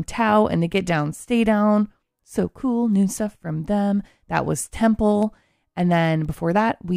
Tao and the Get Down Stay Down. So cool, new stuff from them. That was Temple. And then before that, we